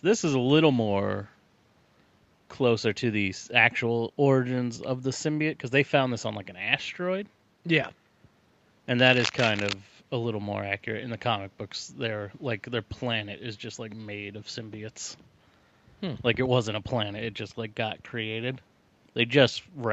this is a little more closer to the actual origins of the symbiote because they found this on like an asteroid. Yeah. And that is kind of a little more accurate in the comic books. Their like their planet is just like made of symbiotes. Hmm. Like it wasn't a planet; it just like got created. They just wrapped